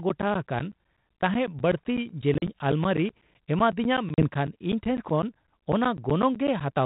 ᱜᱚᱴᱟ ᱟᱠᱟᱱ ᱛᱟᱦᱮᱸᱜ ᱵᱟᱹᱲᱛᱤ ᱡᱮᱞᱮᱧ ᱟᱞᱢᱟᱨᱤᱭ ᱮᱢᱟᱫᱤᱧᱟ, ᱢᱮᱱᱠᱷᱟᱱ ᱤᱧ ᱴᱷᱮᱱ ᱠᱷᱚᱱ ᱚᱱᱟ ᱜᱚᱱᱚᱝ ᱜᱮᱭ ᱦᱟᱛᱟᱣ